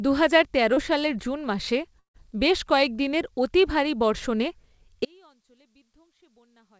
দুহাজার তেরো সালের জুন মাসে, বেশ কয়েকদিনের অতি ভারী বর্ষণে